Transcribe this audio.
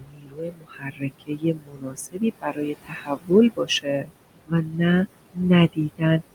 نیروی محرکه مناسبی برای تحول باشه و نه ندیدن